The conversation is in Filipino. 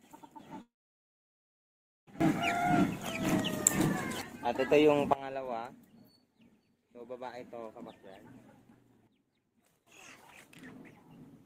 at ito yung pangalawa so babae ito kabackyard